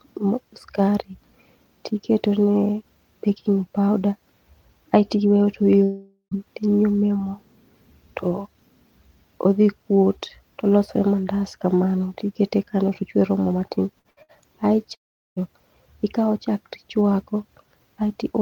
skari, tiketone baking powder, aeti weyo oyweyo Tinyume mo to odhi kuot tolosre mandas kamano tikete tochwero mo matin. Ae ikawo chak tichwako, aeti